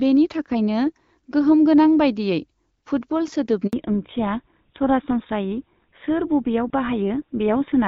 बेनि थाखायनो, गोहोम गोनां बायदियै, फुटबल सोदोबनि ओंथिया सरासनस्रायै सोर बबेयाव बाहायो बेयाव सोनारो।